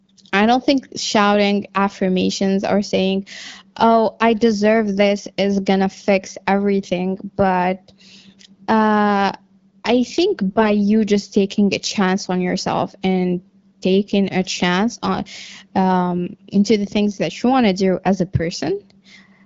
I don't think shouting affirmations or saying, oh, I deserve this is gonna fix everything. But uh, I think by you just taking a chance on yourself and taking a chance on um, into the things that you want to do as a person